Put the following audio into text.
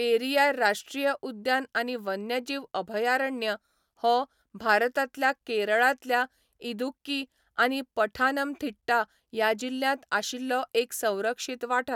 पेरियार राश्ट्रीय उद्यान आनी वन्यजीव अभयारण्य हो भारतांतल्या केरळांतल्या इदुक्की आनी पठानमथिट्टा ह्या जिल्ह्यांत आशिल्लो एक संरक्षित वाठार.